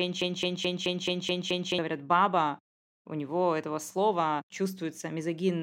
говорят «баба», у него этого слова чувствуется мизогинное